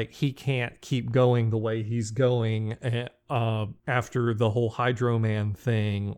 he can't keep going the way he's going eh, uh, after the whole hydro man thing